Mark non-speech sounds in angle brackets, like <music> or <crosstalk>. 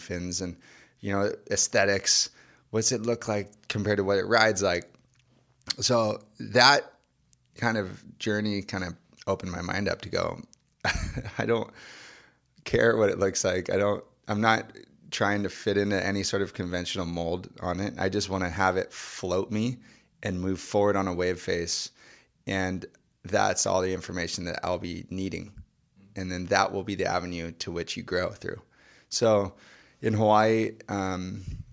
fins and you know aesthetics what's it look like compared to what it rides like so that kind of journey kind of opened my mind up to go, <laughs> I don't care what it looks like. I don't, I'm not trying to fit into any sort of conventional mold on it. I just want to have it float me and move forward on a wave face. And that's all the information that I'll be needing. And then that will be the avenue to which you grow through. So in Hawaii, um,